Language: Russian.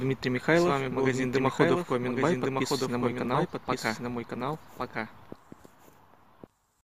С вами был Дмитрий Михайлов, магазин дымоходов Коминбай. Подписывайтесь на мой канал. Пока.